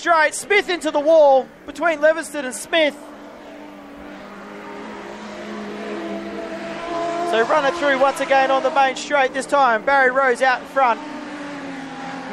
straight. Smith into the wall between Levinston and Smith. So running through once again on the main straight this time. Barry Rose out in front.